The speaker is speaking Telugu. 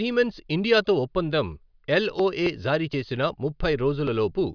సీమెన్స్ ఇండియాతో ఒప్పందం ఎల్ఒఏ జారీ చేసిన ముప్పై రోజులలోపు